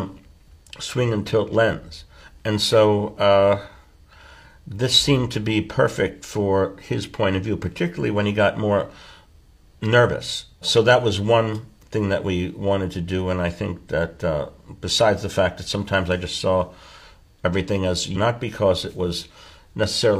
swing and tilt lens. And so uh, this seemed to be perfect for his point of view, particularly when he got more nervous. So that was one thing that we wanted to do. And I think that uh, besides the fact that sometimes I just saw everything as not because it was necessarily